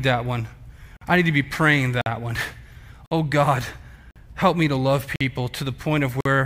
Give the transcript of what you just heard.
that one. I need to be praying that one. Oh God, help me to love people to the point of where